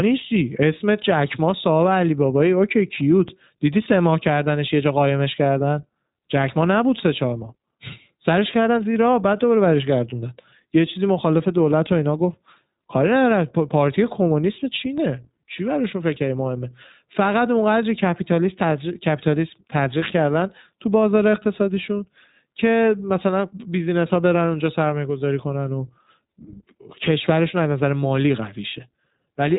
نیستی اسمت جکما صاحب علی بابایی اوکی کیوت دیدی سه ماه کردنش یه جا قایمش کردن جکما نبود سه چهار ماه سرش کردن زیرا بعد دوباره برش گردوندن یه چیزی مخالف دولت و اینا گفت کاری ندارن پارتی کمونیسم چینه چی براشون فکر مهمه فقط اونقدر کپیتالیست تزر... کپیتالیسم تزریق کردن تو بازار اقتصادیشون که مثلا بیزینس ها برن اونجا سرمایه گذاری کنن و کشورشون از نظر مالی قویشه ولی